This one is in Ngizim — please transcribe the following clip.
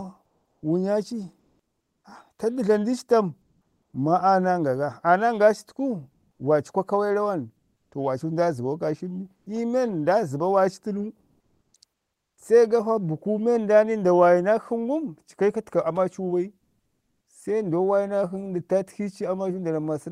wunya ci ah taɗu du dlamu dii ci tam? Ma aa nanga ga, aa nanga citəku waaci kwa kawe rawan to waai nda zəbo kaasən bi? Iyu men nda zəba waaci tənu, se gafa buku men nda ni nda waayi nakshi ngum kai ka təka ama cu bai. Se ndo wayi nakshi nən nda tatki ci amacu nda ramu maa səna